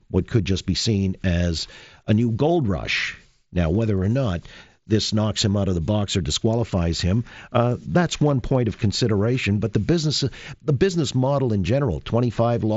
what could just be seen as a new gold rush. Now, whether or not this knocks him out of the box or disqualifies him. Uh, that's one point of consideration. But the business, the business model in general, 25